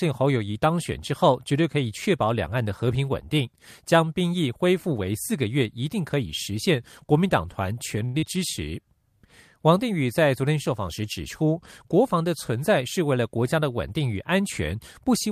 信侯友谊当选之后，绝对可以确保两岸的和平稳定，将兵役恢复为四个月一定可以实现，国民党团全力支持。王定宇在昨天受访时指出，国防的存在是为了国家的稳定与安全，不希